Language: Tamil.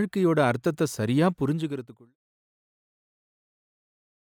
வாழ்க்கையோட அர்த்தத்த சரியா புரிஞ்சுக்கறதுக்குள்ள வாழ்க்கையே முடிஞ்சிடும் போல இருக்கே.